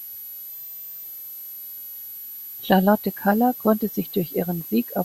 Charlotte Kalla konnte sich durch ihren Sieg auf